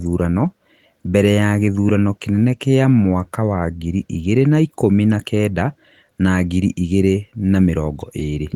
gĩthurano, mbere ya gĩthurano kĩnene gĩa mwaka wa ngiri igĩrĩ na ikũmi na Kenda na ngiri igĩrĩ na mĩrongo ĩrĩ